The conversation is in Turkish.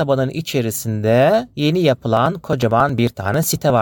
kasabanın içerisinde yeni yapılan kocaman bir tane site